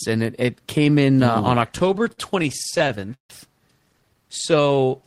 and it, it came in uh, on October 27th. So